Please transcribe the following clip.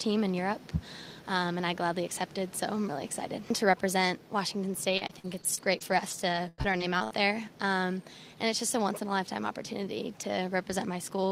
team in Europe um, and I gladly accepted. So I'm really excited to represent Washington State. I think it's great for us to put our name out there, um, and it's just a once in a lifetime opportunity to represent my school,